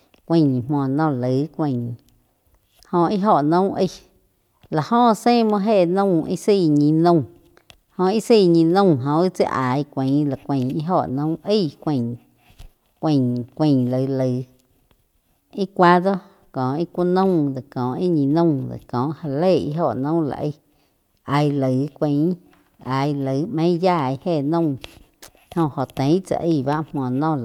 Cuain múo noh laig cuain jóh íh óho naum aíg lág go zé múo éh naum íh zaí ñi naum jóh íh zaí ñi naum jóh gi tsi ái cuain la cuain óh óho naum ái kuaín, kuain, kuain laig, laig íh cúa do có íh ku aum dó kóh íh ñi naum do kóh já éi íh óho naum lá aíg aíh laig kuain aíh laig méin yaí héh naum jo-jo óh tein tzá aí bá múo noh